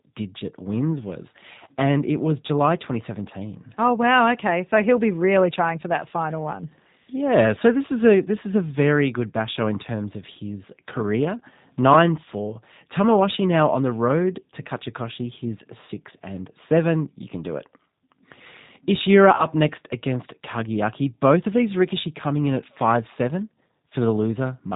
digit wins was. And it was July 2017. Oh, wow. Okay. So he'll be really trying for that final one. Yeah, so this is a this is a very good basho in terms of his career 9 4. Tamawashi now on the road to Kachikoshi, his 6 and 7. You can do it. Ishiura up next against Kagayaki. Both of these Rikishi coming in at 5 7 for the loser,